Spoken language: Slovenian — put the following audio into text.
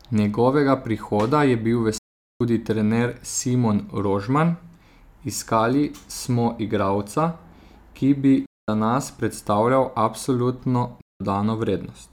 Njegovega prihoda je bil vesel tudi trener Simon Rožman: "Iskali smo igralca, ki bi za nas predstavljal absolutno dodano vrednost.